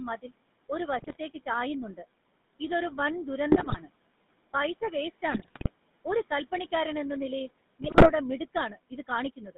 മതിൽ ഒരു വശത്തേക്ക് ചായുന്നുണ്ട്, ഇത് ഒരു വന്‍ ദുരന്തമാണ്, പൈസ വേസ്റ്റ് ആണ്, ഒരു കല്‍പണിക്കാരന്‍ എന്ന നിലയില്‍ നിങ്ങളുടെ മിടുക്ക് ആണ് ഇത് കാണിക്കുന്നത്.